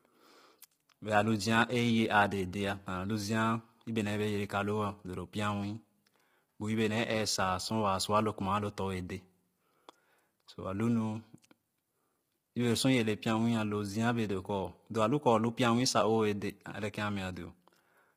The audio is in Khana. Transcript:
bee alu zia i wee aa dee and alu zia yebe nee wee yere ka loo ale pya nwii bu yebe nee ee èèh sa o su a lo kuma otɔ̃ wee dèè so alu nu yebe lo sor i bee le pya nwii lo zia bee doo kor lo a lu kur olu pya muwii sa o bee dee sa ere kim meah doo